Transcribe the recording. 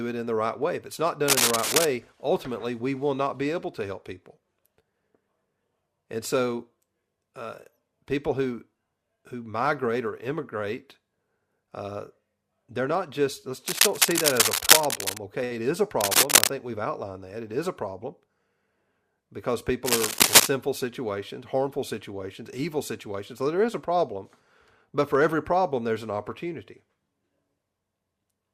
it in the right way. If it's not done in the right way, ultimately we will not be able to help people. And so, uh, people who who migrate or immigrate uh, they're not just, let's just don't see that as a problem, okay? It is a problem. I think we've outlined that. It is a problem because people are in sinful situations, harmful situations, evil situations. So there is a problem, but for every problem, there's an opportunity.